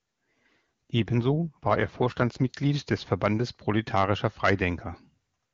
Ebenso war er Vorstandsmitglied des Verbandes proletarischer Freidenker.